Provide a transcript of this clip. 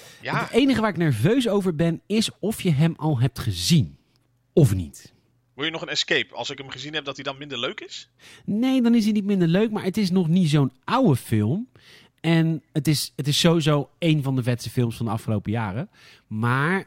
ja. Het enige waar ik nerveus over ben, is of je hem al hebt gezien. Of niet. Wil je nog een escape? Als ik hem gezien heb, dat hij dan minder leuk is? Nee, dan is hij niet minder leuk. Maar het is nog niet zo'n oude film. En het is, het is sowieso een van de vetste films van de afgelopen jaren. Maar